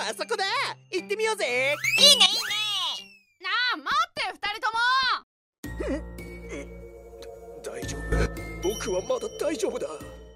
あそこだ行ってみようぜいいねいいねなあ待って二人とも大丈夫僕はまだ大丈夫だ